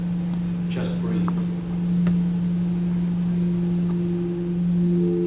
just breathe.